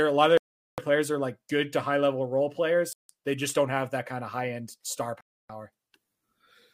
there, a lot of their players are like good to high level role players. They just don't have that kind of high end star power.